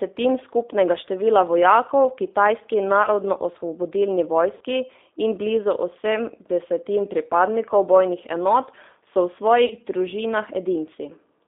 desetin skupnega števila vojakov v kitajski Narodnoosvobodilni vojski in blizu osem desetin pripadnikov bojnih enot so v svojih družinah edinci.